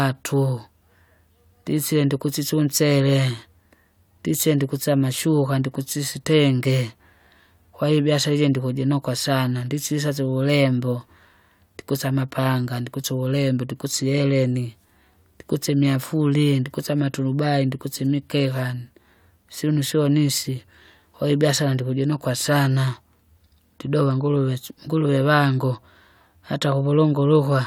silatu, ndisie ndikusise unsere, ndisie ndikusise amashuka ndikusise itenge, kwahiyo ibiasara iji ndikujinoka sana ndisisa sikulembo, ndikuse amapanga, ndikuse uvurembo, ndikuse ieleni, ndikuse imyafuri, ndikuse amaturubai, ndikuse imikekan, syinu syonisi, koo ibiasara ndikujinokwa sana, tudowe nguruwesu nguruwe vangu, ata uvulungulukwa,